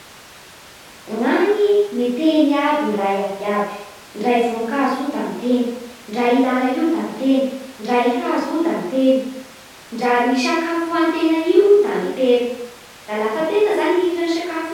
Ny any miteny aby ny raha iabiaby, ndra vonikazo io da miteny, ndra io lala io da miteny, ndra i hazo io da miteny, ndra ny sakafo ohanin-tena io da miteny. Da lafa tena zany ihina ny sakafo